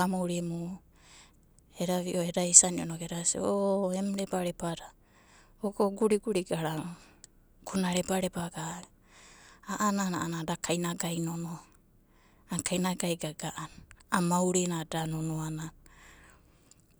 amurimu eda vi'o eda isani'o inoku edasia o em rebareba da oga oguriguri garau va ko ona rebareba gaga. A'anana a'ana da kainagai nonoa a'ana kainagai gaga'ana a'a maurina da nonoana